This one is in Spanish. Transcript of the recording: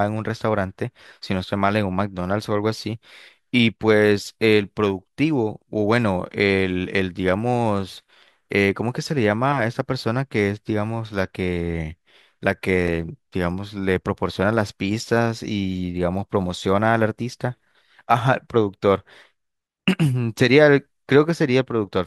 en un restaurante, si no estoy mal, en un McDonald's o algo así, y pues el productivo, o bueno, el, el digamos, eh, ¿cómo que se le llama a esta persona que es, digamos, la que, la que, digamos, le proporciona las pistas y, digamos, promociona al artista? Ajá, el productor. Ujú, Sería el, creo que sería el productor,